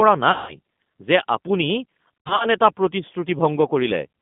পৰা নাই যে আপুনি আন এটা প্ৰতিশ্ৰুতি ভংগ কৰিলে